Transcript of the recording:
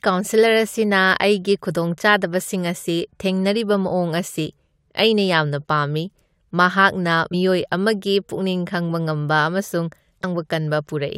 Counsellor ꯑꯁꯤꯅ ꯑꯩꯒꯤ ꯈꯨꯗꯣꯡꯆꯥꯗꯕꯁꯤꯡ ꯑꯁꯤ ꯊꯦꯡꯅꯔꯤꯕ ꯃꯑꯣꯡ ꯑꯁꯤ ꯑꯩꯅ ꯌꯥꯝꯅ ꯄꯥꯝꯃꯤ ꯫ ꯃꯍꯥꯛꯅ ꯃꯤꯑꯣꯏ ꯑꯃꯒꯤ ꯄꯨꯛꯅꯤꯡ ꯈꯪꯕ ꯉꯝꯕ ꯑꯃꯁꯨꯡ ꯈꯥꯡꯕ ꯀꯟꯕ ꯄꯨꯔꯛꯏ